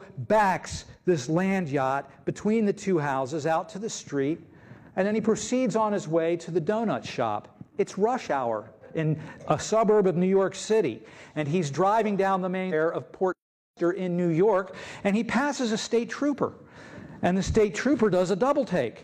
backs this land yacht between the two houses out to the street, and then he proceeds on his way to the donut shop. It's rush hour in a suburb of New York City. And he's driving down the main of Port Chester in New York, and he passes a state trooper. And the state trooper does a double take.